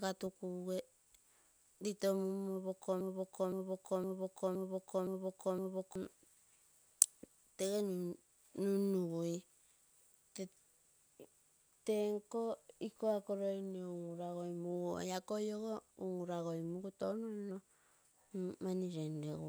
katukuge ritoo mimo poko tege nun nugui tee nkoo akoo loi nne un uragoi. Mugani, akoi ogo un urogoi mugu touno nno mani lenleguo,